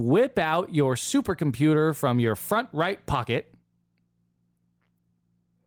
whip out your supercomputer from your front right pocket.